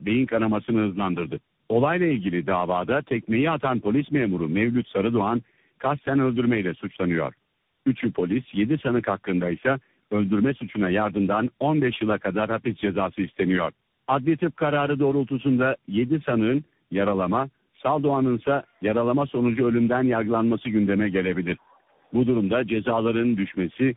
beyin kanamasını hızlandırdı. Olayla ilgili davada tekmeyi atan polis memuru Mevlüt Sarıdoğan kasten öldürmeyle suçlanıyor. Üçü polis, yedi sanık hakkında ise öldürme suçuna yardımdan 15 yıla kadar hapis cezası isteniyor. Adli tıp kararı doğrultusunda 7 sanığın yaralama, Saldoğan'ın ise yaralama sonucu ölümden yargılanması gündeme gelebilir. Bu durumda cezaların düşmesi